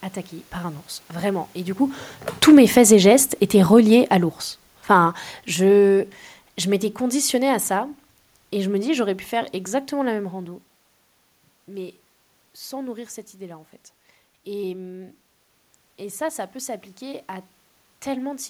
attaquer par un ours, vraiment. Et du coup, tous mes faits et gestes étaient reliés à l'ours. Enfin, je je m'étais conditionnée à ça et je me dis j'aurais pu faire exactement la même rando mais sans nourrir cette idée-là en fait. Et et ça, ça peut s'appliquer à tellement de